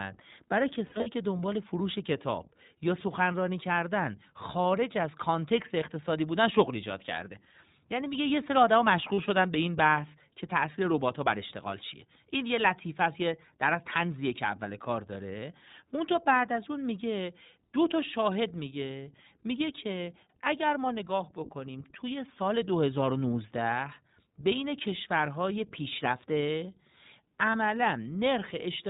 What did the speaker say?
برای کسایی که دنبال فروش کتاب یا سخنرانی کردن خارج از کانتکست اقتصادی بودن شغل ایجاد کرده یعنی میگه یه سری آدما مشغول شدن به این بحث که تاثیر ربات ها بر اشتغال چیه این یه لطیفه از یه در از تنزیه که اول کار داره تو بعد از اون میگه دو تا شاهد میگه میگه که اگر ما نگاه بکنیم توی سال 2019 بین کشورهای پیشرفته عملا نرخ اشتغال